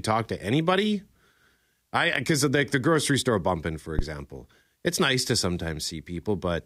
talk to anybody. I because like the grocery store bumping, for example, it's nice to sometimes see people, but